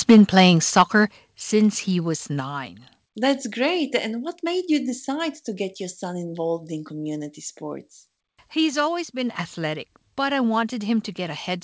been playing soccer since he was nine. That's great. And what made you decide to get your son involved in community sports? He's always been athletic, but I wanted him to get a head